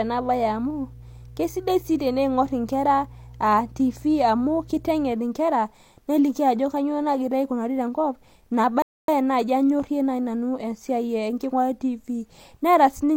enabaye amu kesidai sii ting'or enkera TV, amu kiteng'en enkera enegira enkop aikunari , ina baye naaji nanu anyorie enking'urata e tv neeta sii